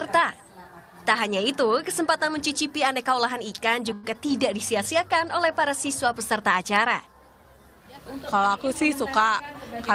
peserta. Tak hanya itu, kesempatan mencicipi aneka olahan ikan juga tidak disia-siakan oleh para siswa peserta acara. Kalau aku sih suka